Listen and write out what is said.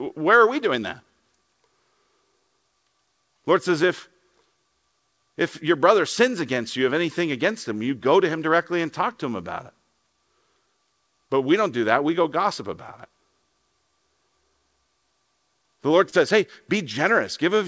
where are we doing that? Lord says, if, if your brother sins against you, have anything against him, you go to him directly and talk to him about it. But we don't do that, we go gossip about it. The Lord says, hey, be generous, give of